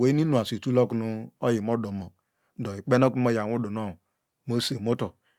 owenu inuasu itule okune modomu do ikpenokemu oyi moyaw inundunow mosiemuto